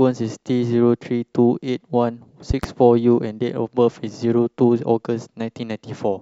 is T zero three two eight one six four U and date of birth is zero two August nineteen ninety four